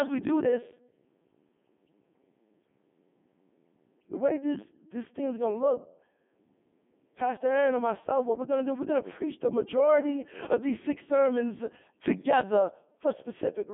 we do this, the way this, this thing is going to look, Pastor Aaron and myself, what we're going to do, we're going to preach the majority of these six sermons together for specific